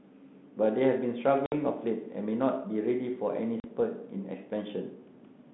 but they have been struggling of late and may not be ready for any spurt in expansion